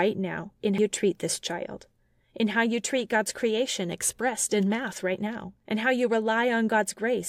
right now in you treat this child? in how you treat God's creation expressed in math right now, and how you rely on God's grace